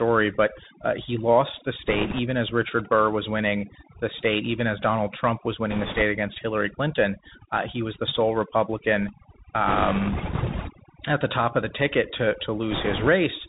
story, but uh, he lost the state even as Richard Burr was winning the state, even as Donald Trump was winning the state against Hillary Clinton. Uh, he was the sole Republican um, at the top of the ticket to to lose his race,